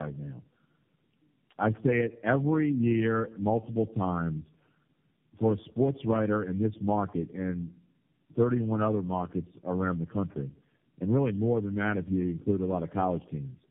right now. I say it every year, multiple times, for a sports writer in this market and 31 other markets around the country, and really more than that if you include a lot of college teams.